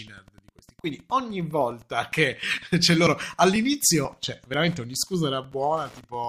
nerd di questi. Quindi ogni volta che c'è loro all'inizio, cioè veramente ogni scusa era buona, tipo